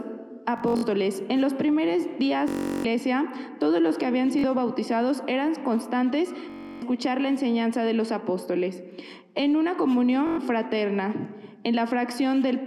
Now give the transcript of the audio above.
Apóstoles. En los primeros días iglesia, todos los que habían sido bautizados eran constantes escuchar la enseñanza de los apóstoles, en una comunión fraterna, en la fracción del